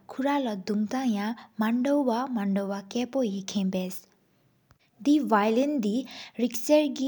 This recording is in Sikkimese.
ཡེ་མྱན་བཡེ་དེ་བིའོ་ལིན་དེ་རིལ་སེར་གི་ལུ་ན་ཧེ་རུ་ཡ།